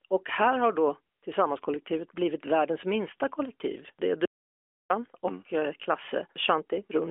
Och här har då Tillsammanskollektivet blivit världens minsta kollektiv. Det är du, Göran och mm. Eh, Klasse, Shanti, Runi,